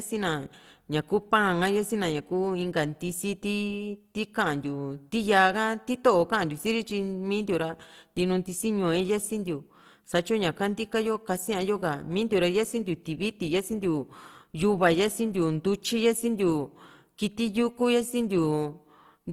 yasina ña kuu paa ka siasina ñaku inka ntisi ti tikantiu ti yaa´ha ti to´o kantiu siri tyi mintiu ra ntiinu ntisi ñuu e yasintiu satyu ñaka ntika yo kasiayo ka mintiu ra yasintiu tiviti yasintiu yuva yasintiu ntuyi yasintiu kiti yuku yasintiu